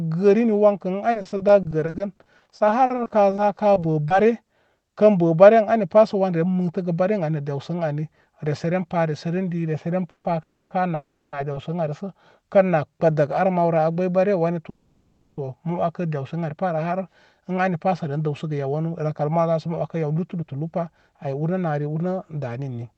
gərini waŋkə ən ani sə da gərəgən sə harka za ka bə bare kən bə bare ən anipa sə wan ren mətəgə baren ani nə desə ən ani resə ren pa resəren di resəren pa kana dewsə ən ari sə kən na kpədək ar mawrə a gbəy bare wani to mə wəkə dewsə ən aripa ən anipa səren dəwsəgə yaw wanu rəlkl ma sə ma wəkə yaw gbutu gbutu lupa ay urnə nari urnə ad ən ninni.